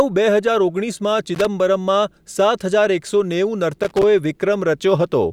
બે હજાર ઓગણીસમાં ચિદમ્બરમમાં સાત હજાર એકસો નેવું નર્તકોએ વિક્રમ રચ્યો હતો.